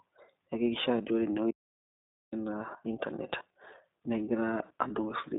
niyakikisha ajo ore enewueji ena internet negira adou esidai